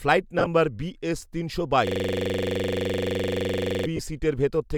flight number BS তিনশো বাইশ B সিটের ভেতর